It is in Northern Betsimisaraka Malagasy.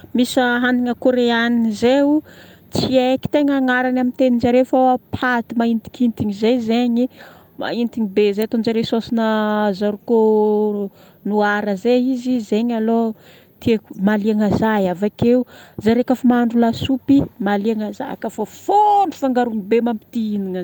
misy hanigna koreanina zay ao, tsy haiko tegna agnarany amin'ny teninjare fô paty mahintinkitiny zay zegny. Mahintiny be Zay ataon-jare saosina zarikô noir zay izy. Zegny aloha tiako, mahaliagna zaho. Avakeo zare koafa mahandro lasopy, mahaliagna zaho kafa fontro fangarony be mampiti hihignana.